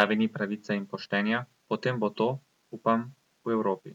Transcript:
ni pravice in poštenja, potem bo to, upam, v Evropi.